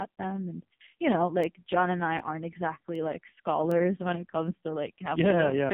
them and you know like john and i aren't exactly like scholars when it comes to like capitalist yeah,